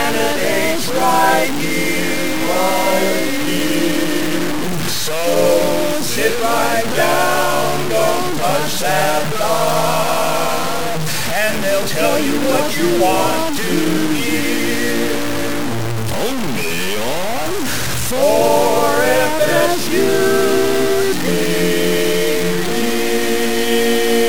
candidates right here, right here. So sit right down, don't touch that dial, and they'll tell you what you want to hear. Only on forever.